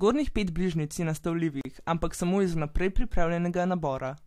Zgornjih pet bližnjic je nastavljivih, ampak samo iz vnaprej pripravljenega nabora.